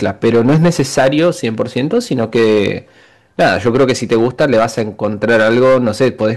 pero no es necesario 100% sino que Nada, yo creo que si te gusta le vas a encontrar algo, no sé, podés